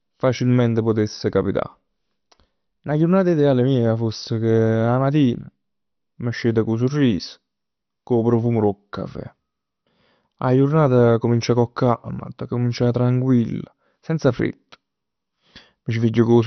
facilmente putess capità. 'Na jurnata ideale mia foss che 'a matin m' scet cu 'o sorris, cu 'o profum d' 'o cafè. 'A jurnata comincia con calma, adda comincià tranquillo, senza fretta. M' sveglio cu 'o